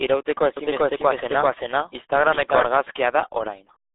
irauteko ezinbestekoa zena, instagrameko argazkia da orain.